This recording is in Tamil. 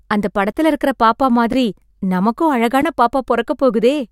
அந்த படத்துல இருக்கற பாப்பா மாதிரி, நமக்கும் அழகான பாப்பா பொறக்கப் போகுதே...